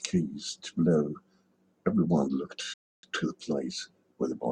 ceased to blow, everyone looked to the place where the boy